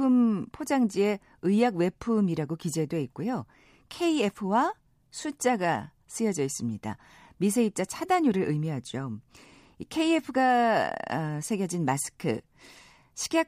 제품 포장지에 의약 외품이라고 기재돼 있고요. KF와 숫자가 쓰여져 있습니다. 미세입자 차단율을 의미하죠. KF가 아, 새겨진 마스크,